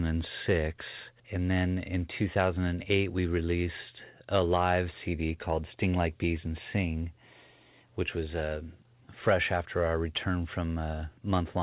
2006. And then in 2008, we released a live CD called Sting Like Bees and Sing, which was uh, fresh after our return from a month